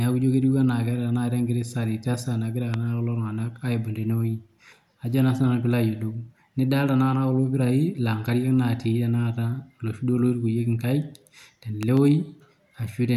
neaku ijo ketiu anaake tenakata enkiti sanitizer nagira naa kulo tung'anak aabol tenewuei, ajo naa sinanu piiloayolou. Nidol tenakata kulo pirai laa nkariak natii tenakata loshi duo loitukuyieki nkaik telewuei ashu